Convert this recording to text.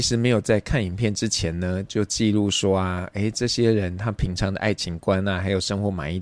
实没有在看影片之前呢，就记录说啊，诶，这些人他平常的爱情观啊，还有生活满意